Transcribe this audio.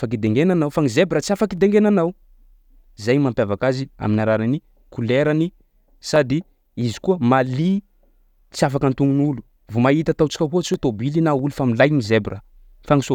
afaky dengainanao fa gny zebra tsy afaky dengainanao. Zay gny mampiavaka azy amin'ny alalan'ny kolerany sady izy koa malia tsy afaka antognon'olo vao mahita ataotsika ohatsy hoe tôbily na olo fa milay ny zebra fa gny